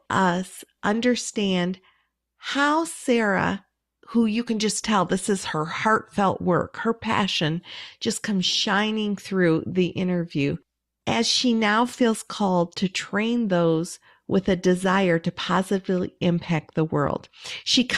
us understand how Sarah who you can just tell this is her heartfelt work. Her passion just comes shining through the interview as she now feels called to train those with a desire to positively impact the world. She